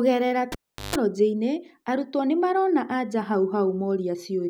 kũgerera tekinorojĩinĩ arutwo nĩmarona anja hau hau moria ciũria